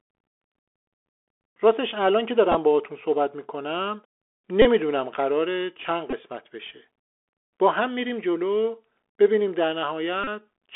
راستش الان که دارم باهاتون صحبت میکنم نمیدونم قرار چند قسمت بشه با هم میریم جلو ببینیم در نهایت